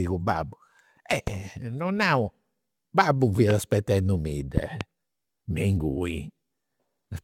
cun babbu. Non nau, babbu fiat aspetendumidda, me inguni,